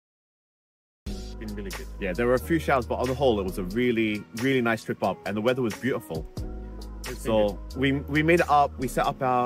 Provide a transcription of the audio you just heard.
been really good. Yeah, there were a few showers, but on the whole, it was a really really nice trip up, and the weather was beautiful. So we we made it up. We set up our,